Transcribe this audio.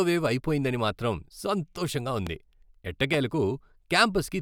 wave అయిపోయిందని మాత్రం సంతోషంగా ఉంది, ఎట్టకేలకు క్యాంపస్కి